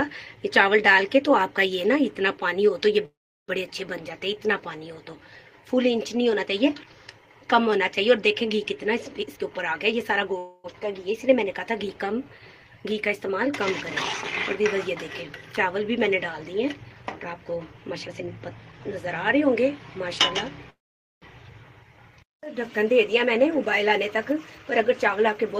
ये चावल डाल के तो आपका ये ना इतना पानी हो तो ये बड़े अच्छे बन जाते इतना पानी हो तो फुल इंच नहीं होना चाहिए कम होना चाहिए और देखें घी कितना इस, इसके ऊपर आ गया ये सारा गोश्त का घी है इसलिए मैंने कहा था घी कम घी का इस्तेमाल कम करें और वीवर्स ये देखें चावल भी मैंने डाल दिए हैं पर आपको माशाल्लाह से नज़र आ रहे होंगे माशाल्लाह ढक्कन दे दिया मैंने उबाल आने तक पर अगर चावल आपके बहुत